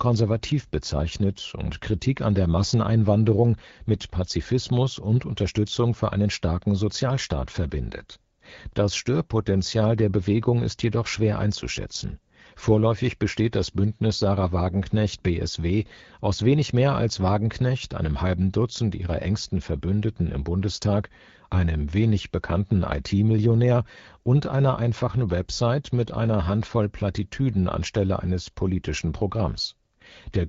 linkskonservativ bezeichnet und Kritik an der Masseneinwanderung mit Pazifismus und Unterstützung für einen starken Sozialstaat verbindet. Das Störpotenzial der Bewegung ist jedoch schwer einzuschätzen. Vorläufig besteht das Bündnis Sarah Wagenknecht BSW aus wenig mehr als Wagenknecht, einem halben Dutzend ihrer engsten Verbündeten im Bundestag, einem wenig bekannten IT-Millionär und einer einfachen Website mit einer Handvoll Plattitüden anstelle eines politischen Programms. Der